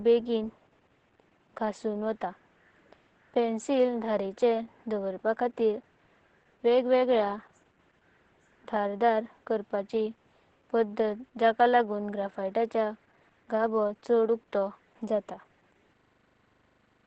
बेगिनां घांसून वाटा। पेन्सिल धरेंचें दावरपाखातीर वेगवेगळ ति धारधरा कराची पडता, जाका लागतूना ग्रेफाइटाचो घाभो छद उकटो जातां।